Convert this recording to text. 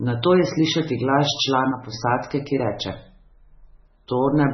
Nato je slišati glas člana posadke, ki reče: "To ne